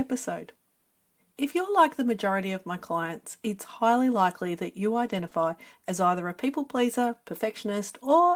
episode. If you're like the majority of my clients, it's highly likely that you identify as either a people pleaser, perfectionist, or